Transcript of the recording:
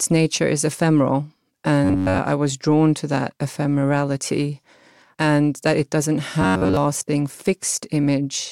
its nature is ephemeral. And uh, I was drawn to that ephemerality and that it doesn't have a lasting fixed image